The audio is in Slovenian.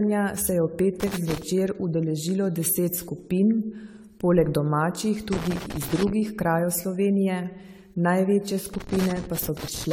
se je v petek zvečer udeležilo deset skupin, poleg domačih tudi iz drugih krajev Slovenije, največje skupine pa so prišle